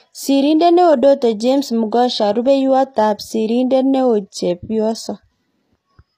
Sirindeet �eoo -Doto James Mgosha. Rupeiywot sirindet neoo-chepyoso